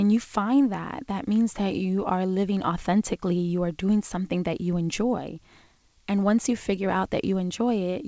you find that, that means that you are living authentically, you are doing something that you enjoy. And once you figure out that you enjoy it,